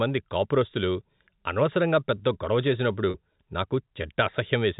కాపురస్తులు అనవసరంగా పెద్ద గొడవ చేసినప్పుడు నాకు చెడ్డ అసహ్యం వేసింది.